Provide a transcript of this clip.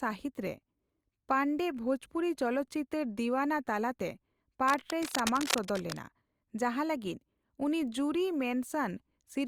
ᱥᱟᱹᱦᱤᱛ ᱨᱮ, ᱯᱟᱱᱰᱮ ᱵᱷᱳᱡᱽᱯᱩᱨᱤ ᱪᱚᱞᱚᱛᱪᱤᱛᱟᱹᱨ ᱫᱤᱣᱟᱱᱟ ᱛᱟᱞᱟᱛᱮ ᱯᱟᱴᱷᱨᱮᱭ ᱥᱟᱢᱟᱝ ᱥᱚᱫᱚᱨ ᱞᱮᱱᱟ, ᱡᱟᱦᱟᱸ ᱞᱟᱹᱜᱤᱫ ᱩᱱᱤ ᱡᱩᱨᱤ ᱢᱮᱱᱥᱟᱱ